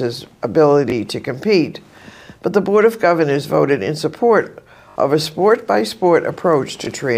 ability to compete, but the Board of Governors voted in support of a sport by sport approach to trans